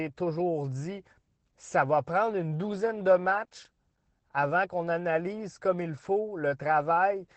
ai toujours dit, ça va prendre une douzaine de matchs avant qu'on analyse comme il faut le travail